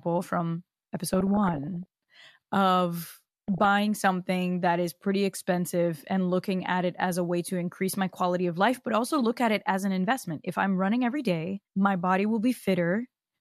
from episode one of buying something that is pretty expensive and looking at it as a way to increase my quality of life but also look at it as an investment if i'm running every day my body will be fitter